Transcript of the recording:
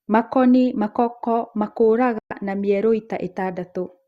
Makoni makoko makũrahga na mierui ta ĩtandatũ.